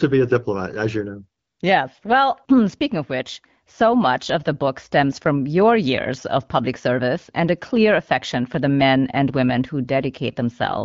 to be a diplomat, as you know. Yes. Well, speaking of which, so much of the book stems from your years of public service and a clear affection for the men and women who dedicate themselves